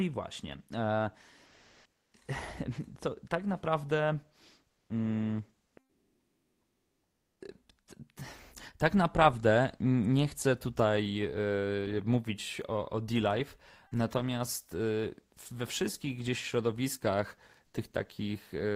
i właśnie. E, to tak naprawdę. Mm, tak naprawdę nie chcę tutaj e, mówić o, o D-Life, natomiast e, we wszystkich gdzieś środowiskach, tych takich